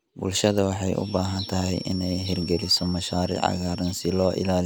Bulshada waxay u baahan tahay inay hirgeliso mashaariic cagaaran si loo ilaaliyo